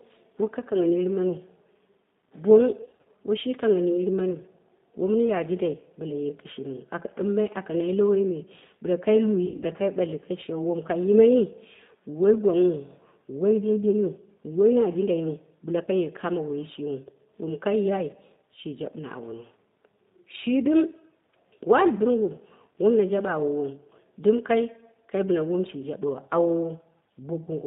wo kai kangnhha ner maniu boki woi shi kanngha ner maniu woi mɨn ya jindai bɨla yeni kɨshimiu aka ɗɨmma aka nai lowoi me bil kai luyi bila kai ɓalli shewa woi kai yimaiyyi woi gwanghu woi deideiu woi na jindaiu bɨla ka ye kamo woyi shimiu, wom kai a ja ɓɨno awono, shi ɗɨm wani binwou wom jaɓa awowou ɗɨm kai kai bina wom shi jaɓiwo awowo, bo gongowo